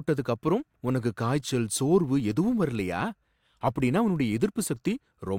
போட்டதுக்கு அப்புறம் உனக்கு காய்ச்சல், சோர்வு எதுவும் வரலையா? அப்படினா உன்னுடைய எதிர்ப்பு சக்தி